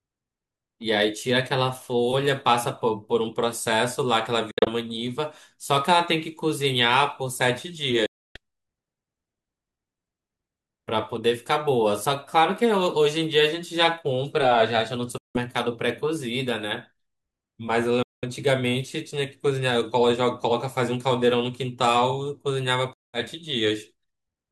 E aí tira aquela folha, passa por, por um processo lá que ela vira maniva. Só que ela tem que cozinhar por sete dias para poder ficar boa. Só que claro que ho- hoje em dia a gente já compra, já acha no supermercado pré-cozida, né? Mas eu lembro, antigamente tinha que cozinhar. Eu colo- jogo- Coloca, fazia um caldeirão no quintal, cozinhava sete dias.